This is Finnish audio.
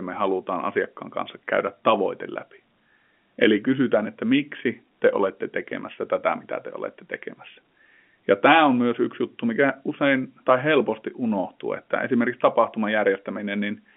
me halutaan asiakkaan kanssa käydä tavoite läpi. Eli kysytään, että miksi te olette tekemässä tätä, mitä te olette tekemässä. Ja tämä on myös yksi juttu, mikä usein tai helposti unohtuu, että esimerkiksi tapahtuman järjestäminen, niin